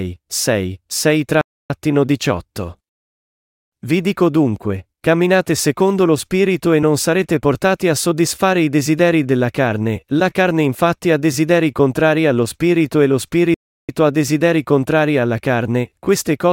6, 6-18. Vi dico dunque, camminate secondo lo Spirito e non sarete portati a soddisfare i desideri della carne, la carne infatti ha desideri contrari allo Spirito e lo Spirito ha desideri contrari alla carne, queste cose